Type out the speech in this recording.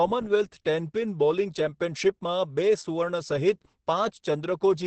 Commonwealth tenpin bowling ચેમ્પિયનશીપમાં બે સુવર્ણ સહિત પાંચ ચંદ્રકો